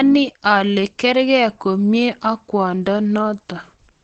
ayani ale kargei komye ak kwondo noto